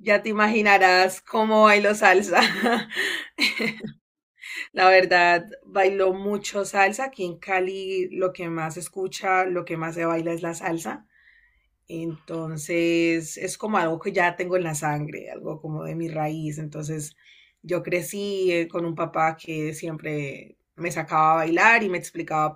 Ya te imaginarás cómo bailo salsa. La verdad, bailo mucho salsa. Aquí en Cali lo que más se escucha, lo que más se baila es la salsa. Entonces, es como algo que ya tengo en la sangre, algo como de mi raíz. Entonces, yo crecí eh, con un papá que siempre me sacaba a bailar y me explicaba